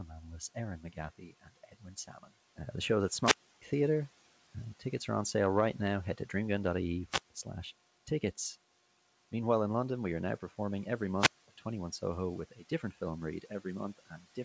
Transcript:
Mamalis, Aaron McGathy, and Edwin Salmon. Uh, the show's at Smock Theatre, and tickets are on sale right now. Head to dreamgun.ie forward slash tickets. Meanwhile, in London, we are now performing every month at 21 Soho with a different film read every month and